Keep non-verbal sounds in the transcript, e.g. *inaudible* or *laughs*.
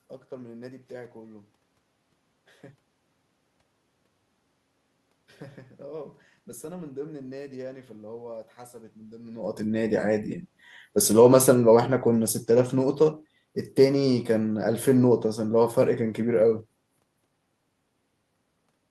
اكتر من النادي بتاعي كله *laughs* اه بس انا من ضمن النادي يعني فاللي هو اتحسبت من ضمن نقط النادي عادي يعني بس اللي هو مثلا لو احنا كنا 6000 نقطة التاني كان 2000 نقطة مثلا اللي هو فرق كان كبير قوي